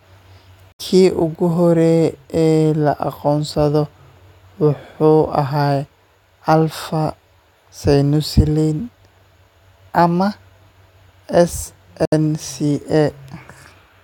Kii ugu horreeyay ee la aqoonsaday wuxuu ahaa alfa synuclein ama SNCA.